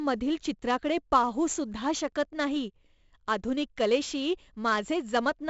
रूममधील चित्राकडे पाहू सुद्धा शकत नाही, आधुनिक कलेशी माझे जमत